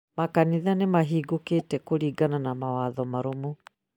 makanitha nĩ mahingũrĩkĩte kũringana na mawatho marũmu.